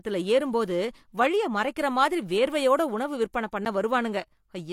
ஏறும் பொது வழிய மறைக்கிற மாதிரி வேர்வையோட உணவு விற்பன பண்ண வருவானுங்க,